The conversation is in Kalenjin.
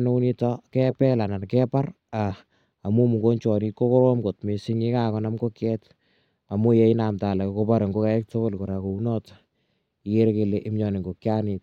ne u nitani kepel anan kepar amu mogonchwani ko korom missing' ye kakonam ngokiet amu ye inamda alak kopare tugul kora kou notok. Igere ile imiani ngokianitak.